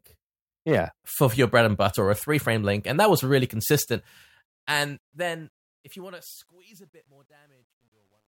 yeah, for your bread and butter, or a three frame link, and that was really consistent. And then if you want to squeeze a bit more damage, you can do a one